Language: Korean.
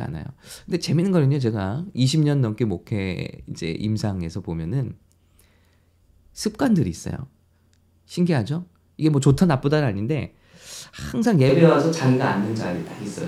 않아요. 근데 재밌는 거는요. 제가 20년 넘게 목회 이제 임상에서 보면은 습관들이 있어요. 신기하죠? 이게 뭐 좋다 나쁘다는 아닌데 항상 예배 와서 자기가 앉는 자리에 딱 있어요.